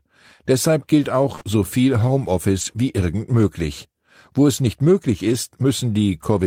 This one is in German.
Deshalb gilt auch so viel Homeoffice wie irgend möglich. Wo es nicht möglich ist, müssen die